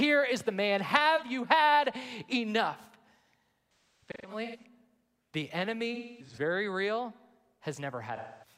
Here is the man. Have you had enough? Family, the enemy who is very real has never had